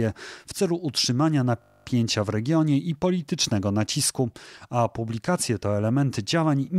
w celu utrzymania napięcia w regionie i politycznego nacisku, a publikacje to elementy działań